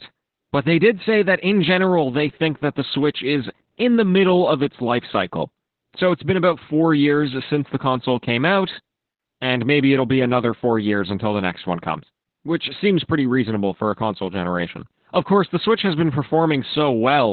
but they did say that in general they think that the Switch is in the middle of its life cycle. So it's been about 4 years since the console came out, and maybe it'll be another 4 years until the next one comes, which seems pretty reasonable for a console generation. Of course, the Switch has been performing so well